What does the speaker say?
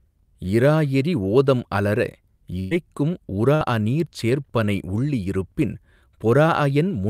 இறாஎறி ஓதம் அலற இரைக்கும் உறாஅநீர்ச் சேர்ப்பனை உள்ளி இருப்பின் பொறாஅஎன்